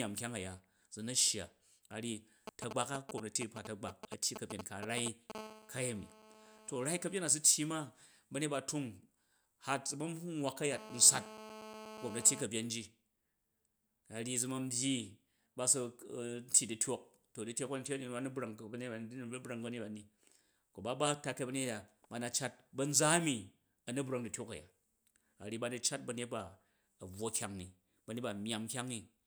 nkyang a̱ya zu na ahya, a ryyi ta̱gbak a gomnati ba za ta̱gbak a̱ tyyi ka̱byen ka a̱ rai ni ka̱yemi. To rai ka̱byen na bu tyyi ma ba̱nyet ba a̱ tung hat zu man nwwa ka̱yat nsat gomnati ka̱byen ji, a ryyi zu man byyi ba nwa-ntgyi du̱typk to du̱tyok ban tyenu ba nu brang ba̱nyet bani, duni ubrang ba̱nyet bani, ku ba ba takai ba̱nyet a̱ya ba na tat banza a̱mi ənu brang du̱tyok a̱ya a ryyi ba nu cat ba̱nyet ba a̱ bvwo kyang ni ba̱nyet ba a̱ myamm kyang i